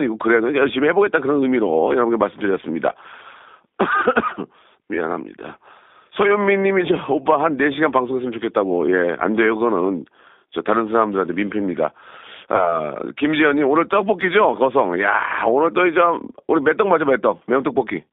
아니고 그래도 열심히 해보겠다 그런 의미로 여러분께 말씀드렸습니다. 미안합니다. 서현민 님이 저 오빠 한 4시간 방송했으면 좋겠다고. 예, 안 돼요. 그거는 저 다른 사람들한테 민폐입니다. 아, 김지현이 오늘 떡볶이죠? 거성. 야, 오늘 또 이제 오늘 맷떡 맞아, 맷떡. 매운 떡볶이.